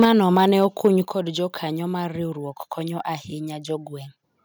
no mane okuny kod jokanyo mar riwruok konyo ahinya jogweng'